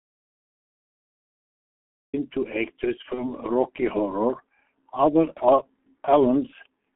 to actors from "Rocky Horror", other alums